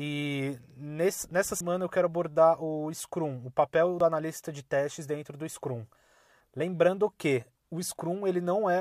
E nesse, nessa semana eu quero abordar o Scrum, o papel do analista de testes dentro do Scrum. Lembrando que o Scrum ele não é